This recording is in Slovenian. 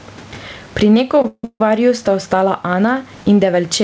Pri Nekovarju sta ostala Ana in Develčen.